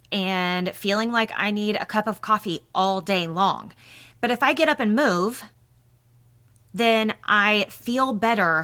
and feeling like I need a cup of coffee all day long. But if I get up and move, then I feel better